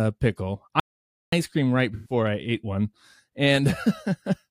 pickle. I ice cream right before I ate one, and